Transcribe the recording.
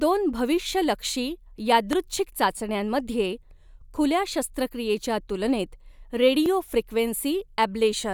दोन भविष्यलक्षी यादृच्छिक चाचण्यांमध्ये खुल्या शस्त्रक्रियेच्या तुलनेत रेडिओफ्रिक्वेंसी ॲब्लेशन